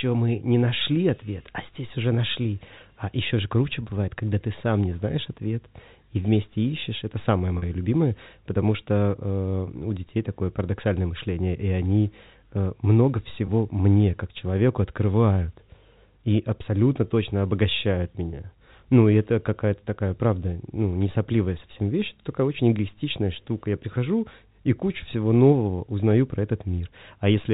мы не нашли ответ, а здесь уже нашли. А еще же круче бывает, когда ты сам не знаешь ответ и вместе ищешь. Это самое мое любимое, потому что э, у детей такое парадоксальное мышление, и они э, много всего мне, как человеку, открывают и абсолютно точно обогащают меня. Ну, и это какая-то такая, правда, ну, не сопливая совсем вещь, это такая очень эгоистичная штука. Я прихожу, и кучу всего нового узнаю про этот мир. А если